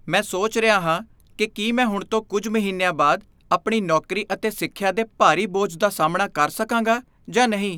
ਮੈਂ ਸੋਚ ਰਿਹਾ ਹਾਂ ਕਿ ਕੀ ਮੈਂ ਹੁਣ ਤੋਂ ਕੁਝ ਮਹੀਨਿਆਂ ਬਾਅਦ, ਆਪਣੀ ਨੌਕਰੀ ਅਤੇ ਸਿੱਖਿਆ ਦੇ ਭਾਰੀ ਬੋਝ ਦਾ ਸਾਮ੍ਹਣਾ ਕਰ ਸਕਾਂਗਾ ਜਾਂ ਨਹੀਂ।